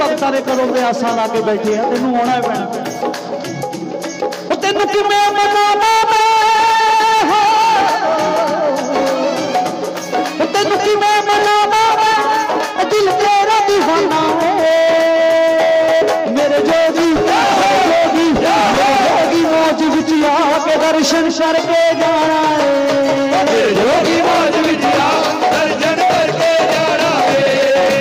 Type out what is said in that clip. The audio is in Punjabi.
ਭਗਤਾਂ ਦੇ ਕਦੋਂ ਪਿਆਸਾਂ ਲਾ ਕੇ ਬੈਠੇ ਆ ਤੈਨੂੰ ਆਉਣਾ ਪੈਣਾ ਦਰਸ਼ਨ ਕਰਕੇ ਜਾਣਾ ਹੈ